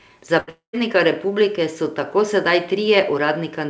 Za predsednika republike so tako sedaj trije uradni